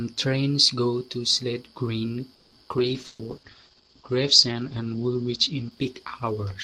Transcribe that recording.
trains go to Slade Green, Crayford, Gravesend and Woolwich in peak hours.